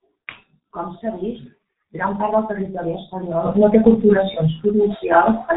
Com s'ha vist, gran part del territori espanyol no té corporacions provincials